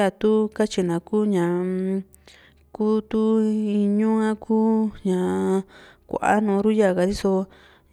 yaa tu katyi na kuu ñaa um ku tu iñu ka kuu ña kua nùù ru yaa ña ri´so